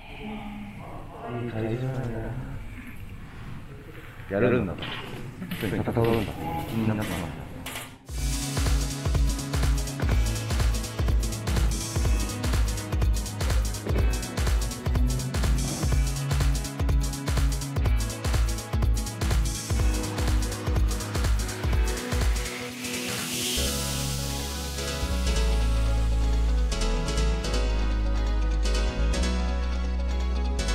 ね。いい会場なのにな。やるんだと、普通に戦うんだっていう気になってますよ。